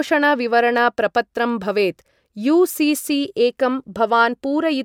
विवरण प्रपत्रं भवेत्, यु.सि.सि एकं, भवान् पूरयितुं